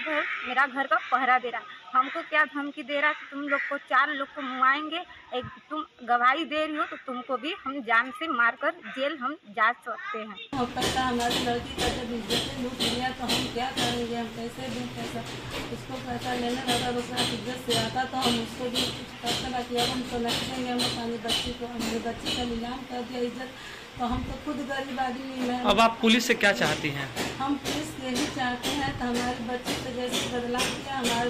भर मेरा घर का पहरा दे रहा हमको क्या धमकी दे रहा है तुम लोग को चार लोग को मंगवाएंगे एक तुम गवाही दे रही हो तो तुमको भी हम जान से मारकर जेल हम जा सकते हैं हमारी लड़की का जब इज्जत लूट लिया तो हम क्या करेंगे हम कैसे दें पैसा उसको पैसा लेने वाला उसका इज्जत से आता तो हम उसको भी कुछ पैसा हम तो लगेंगे हम अपनी बच्ची को हमारे बच्ची का नीलाम कर दिया इज्जत तो हम तो खुद गरीब आदमी अब आप पुलिस से क्या चाहती हैं हम पुलिस यही चाहते हैं तो हमारे बच्चे तो जैसे बदलाव किया हमारे